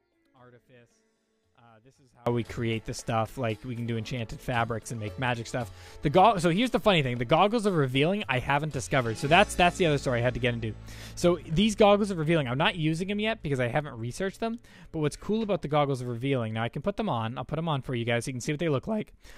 we create the stuff. Like we can do enchanted fabrics and make magic stuff. The go- so here's the funny thing: the goggles of revealing I haven't discovered. So that's that's the other story I had to get into. So these goggles of revealing, I'm not using them yet because I haven't researched them. But what's cool about the goggles of revealing? Now I can put them on. I'll put them on for you guys so you can see what they look like.